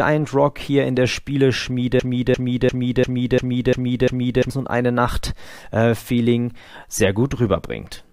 Giant Rock hier in der Spieleschmiede 1001 Nacht äh, Feeling sehr gut rüberbringt.